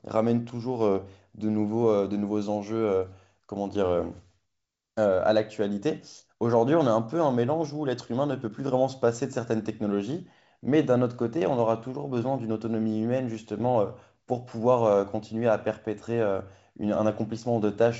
ramènent toujours euh, de nouveaux, euh, de nouveaux enjeux, euh, comment dire, euh, euh, à l'actualité. Aujourd'hui, on a un peu un mélange où l'être humain ne peut plus vraiment se passer de certaines technologies, mais d'un autre côté, on aura toujours besoin d'une autonomie humaine justement euh, pour pouvoir euh, continuer à perpétrer euh, une- un accomplissement de tâches